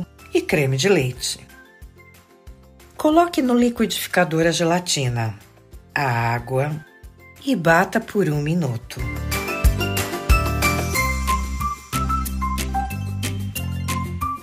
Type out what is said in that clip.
e creme de leite. Coloque no liquidificador a gelatina, a água e bata por um minuto.